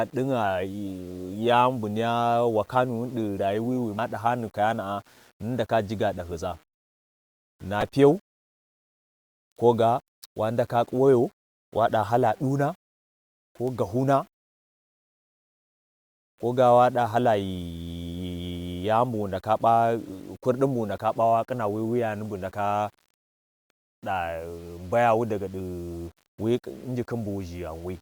bu hyi Vurɗyi jibbun raa.